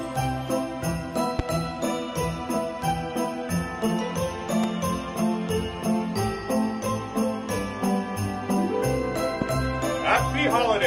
happy holidays